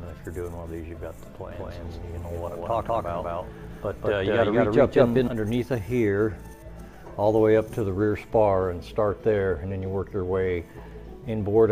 if you're doing one of these, you've got the plans and you know what I'm talking about. But uh, you got to reach up in underneath of here, all the way up to the rear spar and start there, and then you work your way inboard